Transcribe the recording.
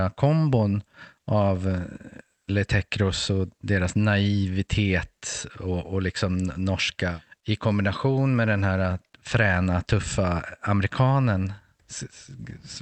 äh, kombon av äh, Letekros och deras naivitet och, och liksom norska i kombination med den här äh, fräna, tuffa amerikanen som